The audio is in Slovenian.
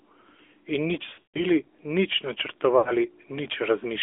In nič storili, nič načrtovali, nič razmišljali.